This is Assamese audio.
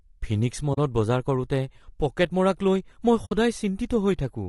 ফিনিক্স মলত বজাৰ কৰোঁতে পকেট মৰাক লৈ মই সদায় চিন্তিত হৈ থাকোঁ।